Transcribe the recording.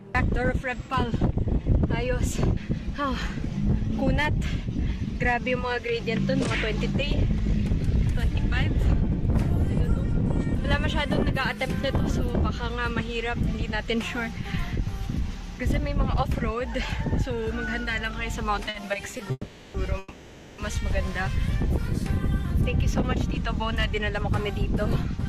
Dorfrepal Ayos oh, Kunat Grabe yung mga gradient dun Mga 23 25 Wala masyadong nag-a-attempt na to So baka nga mahirap Hindi natin sure Kasi may mga off-road So maghanda lang kayo sa mountain bike siguro Mas maganda Thank you so much Tito Bo na dinala mo kami dito.